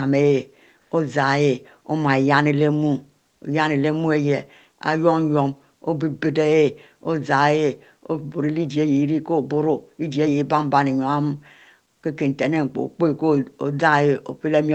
ihieh ozan ihieh oma yenn leh mou oyenn leh ihieh mou ari une-une, biet-biet ihieh ozan ihieh oburo, yie Aari kie biuro ijie ari ibann enu nten and epo kie‪h nten epo ko zam ihieh ofie lep